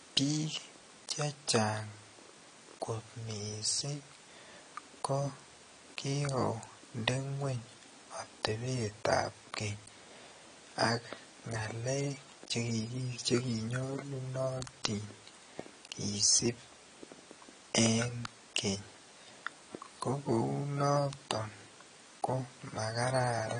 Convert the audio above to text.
bik chechang kot mising ko kikonde ngwony otebetab keny ak ngalek che kinyolunotin kisib eng keny, ko kounoton ko makararan